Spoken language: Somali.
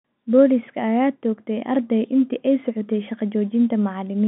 Booliska ayaa toogtay arday intii ay socotay shaqa joojinta macalimiinta.